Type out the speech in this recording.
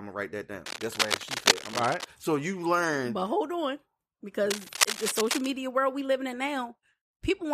gonna write that down. That's where she failed. I'm all gonna, right. So you learn. But hold on, because the social media world we living in now, people